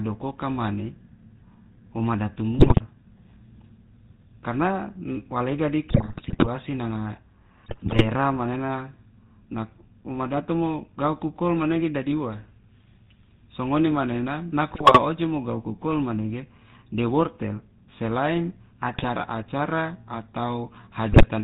doku oka mane woma datomuwa karna wa lega dika situasi nanga daera manena nako womadatomo gauku kol manege idadi uwa so ngone manen nako wa ojomo gauku kol manege de wortel selain acara acara atau hajatan